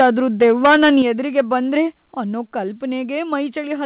ದೆವ್ವ ನನ್‌ ಎದ್ರಿಗೆ ಬಂದ್ರೆ ಅನ್ನೋ ಕಲ್ಪನೆಗೇ ಮೈಚಳಿ